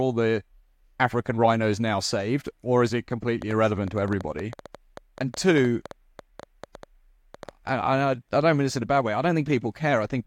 all the African rhinos now saved, or is it completely irrelevant to everybody? And two, and I, I don't mean this in a bad way. I don't think people care. I think